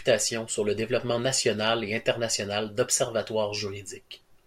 réputation sur le développement national et international d'observatoire juridique.